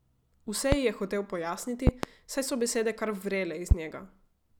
Vse ji je hotel pojasniti, saj so besede kar vrele iz njega.